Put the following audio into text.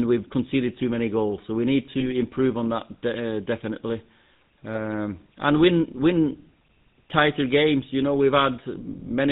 we've conceded too many goals. So we need to improve on that de uh, definitely, um, and win win tighter games. You know we've had many